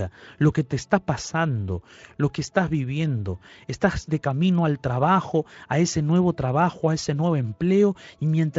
lo que te está pasando, lo que estás viviendo. Estás de camino al trabajo, a ese nuevo trabajo, a ese nuevo empleo, y mientras